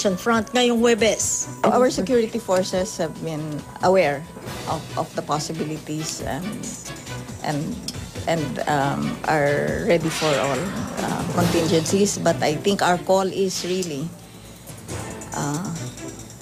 Front ngayong Huwebes. Our security forces have been aware of, of the possibilities and, and and um, are ready for all uh, contingencies. But I think our call is really uh,